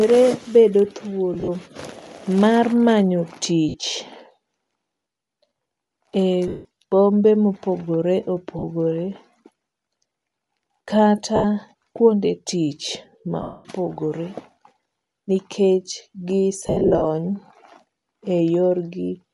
bedo thuolo mar manyo tich e bombe ma opogore opogore kata kuonde tich ma opogore nikech giselony eyorgi